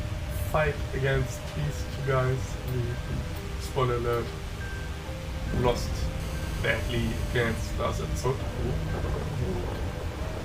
fight against these two guys. We, spoiler alert, lost badly against last episode. But